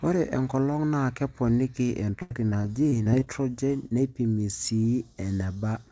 Ore enkolong NAA keponiki entoki naji nitrogen neipimi sii eneba